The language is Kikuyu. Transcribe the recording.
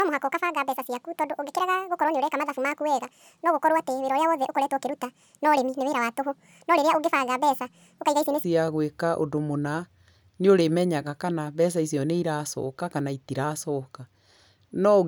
mũhaka ũkabanga mbeca ciaku tondũ ũngĩkĩre gũkorwo nĩ ũreka mathabu maku wega no gũkorwo atĩ wĩra ũrĩa wothe ũkoretwo ũkĩruta na ũrĩmi nĩ wĩra wa tũhũ. No rĩrĩa ũngĩ banga mbeca ũkaiga ici nĩ ciagwĩka ũndũ mũna nĩ ũrĩmenyaga kana mbeca icio nĩ iracoka kana itiracoka. No